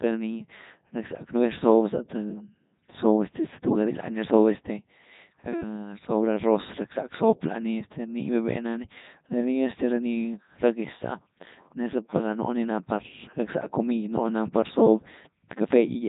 ni rak zak nu vez rzob za th rzob zaatb´dy laa´ny rzob ra roz rakzak soop laa´ny ni véh-véh na ni, de ni ra gezah ni zh pagaa´ nu ni na par gakzak comid nu ni par zob cafegy gye